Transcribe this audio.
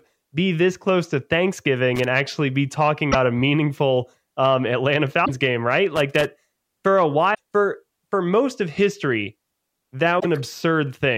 be this close to Thanksgiving and actually be talking about a meaningful um, Atlanta Falcons game, right? Like that for a while, for for most of history, that an absurd thing.